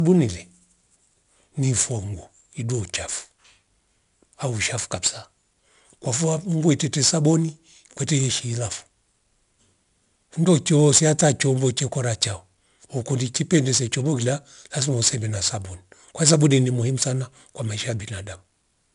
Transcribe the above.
Abunere ni fua nguo idua uchafu au ushafu kabisa kwafua mumbo iteta saboni kwete yeshilafo mndo choose hata chovo chokora chao hukuli kipindi se chongo lila lazima usemi na sabandu kwa sabuni ni muhimu sana kwa maisha ya binadamu